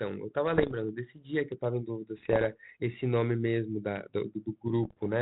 eu tava lembrando desse dia que eu tava em dúvida se era esse nome mesmo da, do, do- do grupo, né?